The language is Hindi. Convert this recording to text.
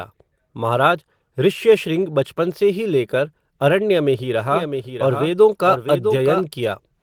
महाराज, ऋश्य शृंग, बचपन से ही लेकर, अरण्य में ही रहा, और वेदों का अध्ययन किया